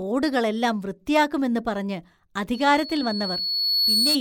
തോടുകളെല്ലാം വൃത്തിയാക്കുമെന്ന് പറഞ്ഞ് അധികാരത്തില്‍ വന്നവര്‍ പിന്നെ